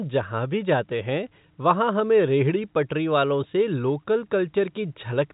जहाँ भी जाते हैं वहाँ हमें रेहड़ी पटरी वालों से लोकल कल्चर की झलक